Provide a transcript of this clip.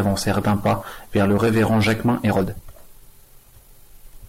avancèrent d’un pas vers le révérend Jaquemin Hérode.